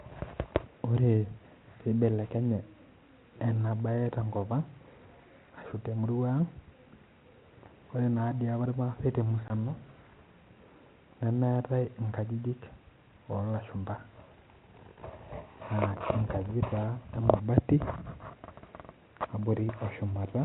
Ore pibelekenye enabae tenkop ang ashu temurua ang, ore nadi apa irmaasai temusano, nemetai inkajijik olashumpa. Enkaji taa emabati, nabore eshumata,